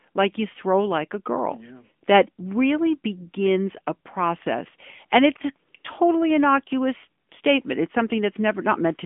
like you throw like a girl. Yeah. That really begins a process. And it's a totally innocuous statement. It's something that's never not meant to